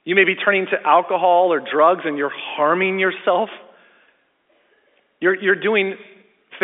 You may be turning to alcohol or drugs and you're harming yourself. You're, you're doing